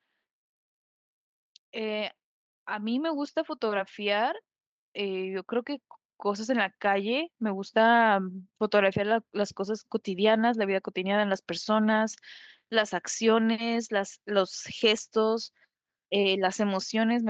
Eh, a mí me gusta fotografiar, eh, yo creo que c- cosas en la calle, me gusta mm, fotografiar la- las cosas cotidianas, la vida cotidiana de las personas, las acciones, las, los gestos, eh, las emociones, me